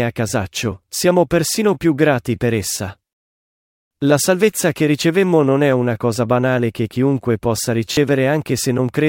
a casaccio, siamo persino più grati per essa. La salvezza che ricevemmo non è una cosa banale che chiunque possa ricevere anche se non crede